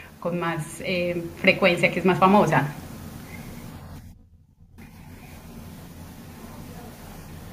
con más eh, frecuencia, que es más famosa.